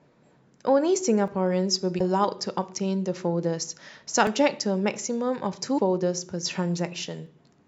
only Singaporeans will be allowed to obtain the folders subject to a maximum of two folders per transaction